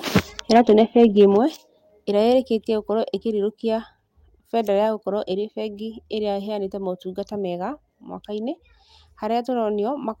ĩratuonia bengi ĩmwe, ĩrĩa ĩrĩkĩtie gũkorwo ĩkĩrirũkia bendera ya gũkorwo ĩrĩ bengi ĩrĩa ĩheanĩte motungata mega mwaka-inĩ, harĩa tũronio